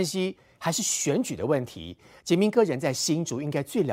系，还是选举的问题？杰明哥人在新竹应该最了